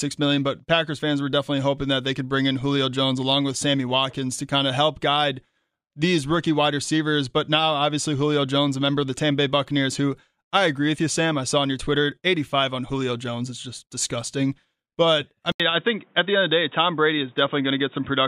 six million. But Packers fans were definitely hoping that they could bring in Julio Jones along with Sammy Watkins to kind of help guide these rookie wide receivers. But now, obviously, Julio Jones, a member of the Tampa Bay Buccaneers, who I agree with you, Sam. I saw on your Twitter 85 on Julio Jones. It's just disgusting. But I mean, I think at the end of the day, Tom Brady is definitely going to get some production